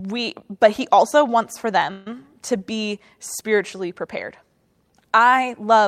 we, but he also wants for them to be spiritually prepared. I love